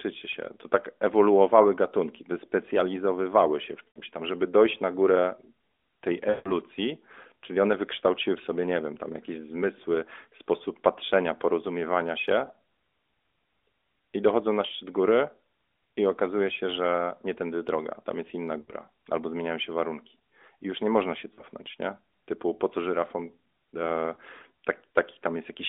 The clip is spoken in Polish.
męczycie się. To tak ewoluowały gatunki, wyspecjalizowywały się w czymś tam, żeby dojść na górę tej ewolucji, czyli one wykształciły w sobie, nie wiem, tam jakieś zmysły, sposób patrzenia, porozumiewania się i dochodzą na szczyt góry i okazuje się, że nie tędy droga, tam jest inna góra, albo zmieniają się warunki i już nie można się cofnąć, nie? Typu, po co żyrafom e, tak, taki tam jest jakiś